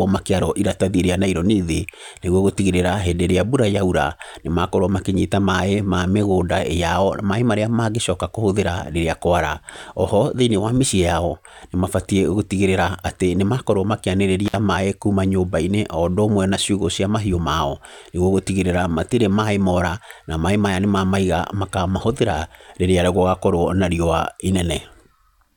makĩarwo iratathi rĩa naironi thĩ, nĩguo gũtigĩrĩra hĩndĩ ĩrĩa mbura yaura nĩmakorwo makĩnyita maĩ ma mĩgũnda yao, maĩ maría mangĩcoka kũhũthĩra rĩrĩa kwara, oho thĩ-inĩ wa mĩciĩ yao nĩmabatiĩ gũtigĩrĩra atĩ nĩmakorwo makĩanĩrĩria maĩ kuma nyũmba-inĩ, o ũndú ũmwe na ciugũ cia mahiũ mao, nĩguo gũtigĩrĩra gũtirĩ na maĩ mora, na maĩ maya mamamiga makamahũthĩra rĩrĩa gũgakorwo na riũa inene.